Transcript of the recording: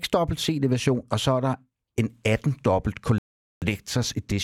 dobbelt CD-version, og så er der en 18-dobbelt Collectors Edition